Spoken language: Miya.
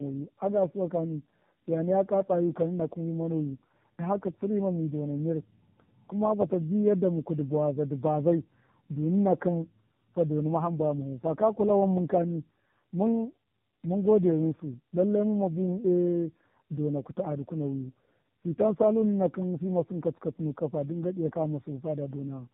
bamoya a ga suwa kani fiya nay aka tsa yuk a wi manoyu haka tsṫrṫma mi dons mṫr kuma fata ji yarda muku ṫ bawaza dṫ bazai dununa kṫm fa donnṫma hamba ghama fu faka kuta wan mun kani mun mun gode ghṫnsṫ lallai mumma buwn e dona kuti a dukuna wiyu fi tansalu nuna kṫn fama sṫn katsṫ katsṫ ne kani lo fa dṫnga dayaka ghama sṫbṫ e dona